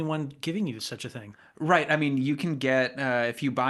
one giving you such a thing. Right. I mean, you can get uh, if you buy